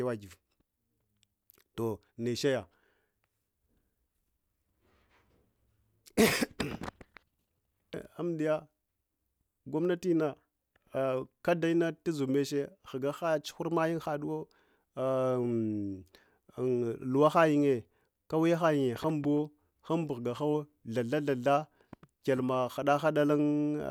tawagive toh” nechiya amdiye gomnatina kada inatu dzuvmeche hugaha tsuhurmun haɗuwa luway unghe kauyahayunghe humbuwo humbug hugawo thatha thatha kyalma hadaha dalun